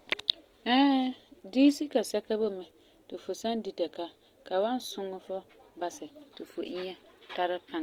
Ɛɛ, diisi kasɛka boi mɛ ti fu san dita ka ka wan suŋɛ fu basɛ ti fu inya tara paŋa.